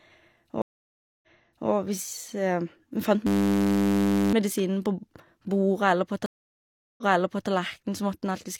Og hvis vi fant medisinen på b bordet eller på tallerkenen, så måtte en alltid